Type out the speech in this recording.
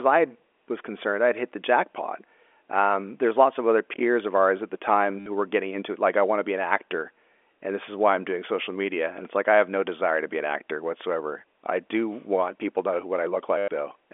as I was concerned, I'd hit the jackpot. Um, there's lots of other peers of ours at the time who were getting into it. Like, I want to be an actor, and this is why I'm doing social media. And it's like I have no desire to be an actor whatsoever. I do want people to know what I look like, though,